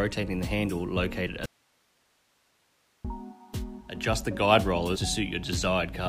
rotating the handle located at Adjust the guide rollers to suit your desired